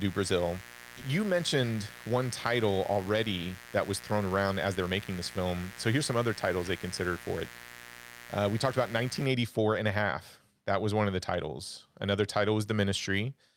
to do Brazil." you mentioned one title already that was thrown around as they were making this film. So here's some other titles they considered for it. Uh, we talked about 1984 and a half. That was one of the titles. Another title was The Ministry.